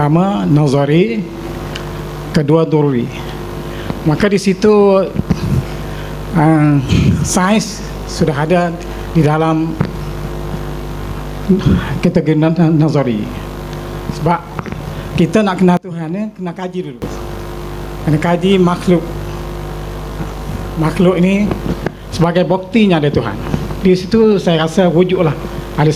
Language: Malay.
Pertama nazari, kedua duri. Maka di situ uh, eh, sains sudah ada di dalam kategori nazari. Sebab kita nak kenal Tuhan ni kena kaji dulu. Kena kaji makhluk makhluk ini sebagai buktinya ada Tuhan. Di situ saya rasa wujudlah ada